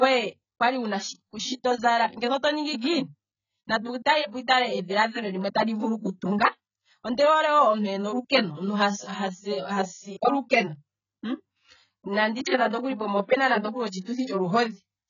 ongweye kwali wuna shi tozala ngeno oto ningi ngiini, natu talepo itale edhilaadhilo limwe tali vulu okutunga, ondoole wo omuntu ena olukeno, omuntu hasi olukeno, nanditye nande okuli pooma opuna nande otshituthi tsholuhodhi,